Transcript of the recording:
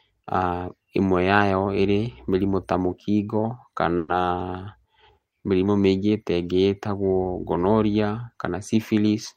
Ĩmwe yayo ĩrĩ mĩrimũ ta mũkingo kana mĩrimũ mĩingĩ ta ĩngĩ ĩtagwo Gonorrhea kana Syphilis.